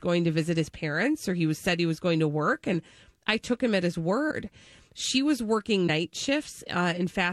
going to visit his parents or he was said he was going to work and I took him at his word. She was working night shifts uh, in fast